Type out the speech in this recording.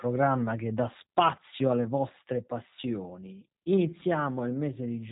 programma che dà spazio alle vostre passioni. Iniziamo il mese di